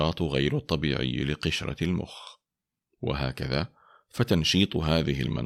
غير الطبيعي لقشرة المخ وهكذا فتنشيط هذه